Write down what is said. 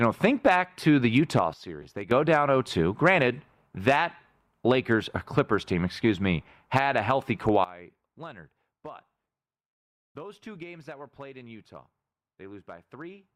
know, think back to the Utah series. They go down 0 2. Granted, that Lakers, or uh, Clippers team, excuse me, had a healthy Kawhi Leonard. But those two games that were played in Utah, they lose by three,